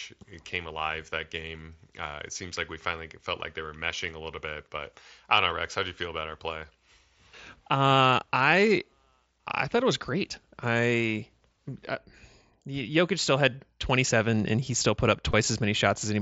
came alive that game. Uh, it seems like we finally felt like they were meshing a little bit. But I don't know, Rex, how do you feel about our play? Uh, I I thought it was great. I, I uh, Jokic still had 27, and he still put up twice as many shots as